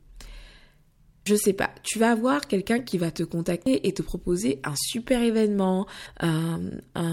Je sais pas, tu vas avoir quelqu'un qui va te contacter et te proposer un super événement, une